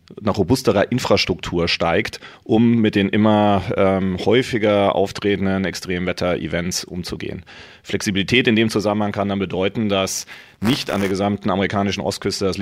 nach robusterer Infrastruktur steigt, um mit den immer ähm, häufiger auftretenden Extremwetter-Events umzugehen. Flexibilität in dem Zusammenhang kann dann bedeuten, dass nicht an der gesamten amerikanischen Ostküste das